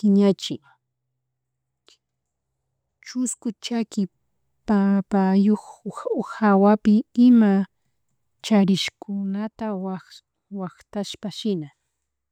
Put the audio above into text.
piñachik, chusku chaki jawapi ima charishukunapi waktashpa shina